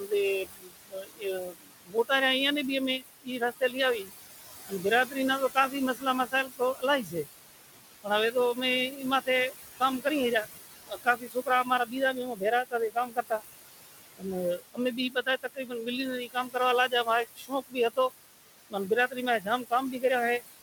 موٹر ایاں بھی امے ای رستے لی آویئے۔ ان برادری نا کافی مسئلہ مسائل تو الائے سے۔ پڑں اوے تو امے اما تے کام کری ہیریاں۔ تو کافی سوکرا امارا بیجا بھی اوں بھیرا ھتا تے کام کرتا۔ ان امے بھی بتائے تقریباً میلینری کام کروا لاجا۔ امے شوق بھی ھتوں انا برادری ما اجام کام بھی کریا ھے۔